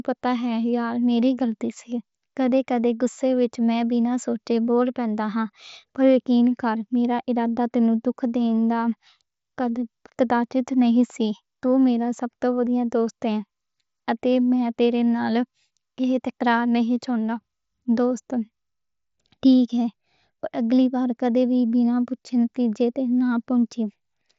پتہ ہے یار، میری غلطی سی، کدے کدے غصے وچ میں بینا سوچے بہت بول گیا۔ پر یقین کر، میرا ایہدا تین تُوہوں دِل دُکھان دا کدے کدے چیت نہیں سی۔ تُو میرا سب توں وڈا دوست ہے، آپے میں آپے نال گَل تکرار نہیں چاہوندا۔ دوست: ٹھیک ہے، اگلی وار کدے وی بینا پُچھن، تیجے دیکھنا پَوے گا۔